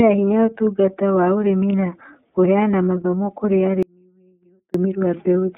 hinya ũtungata wa ũrĩmi na kũheana mathomo kũrĩ arĩmi ũtũmĩri wa mbegũ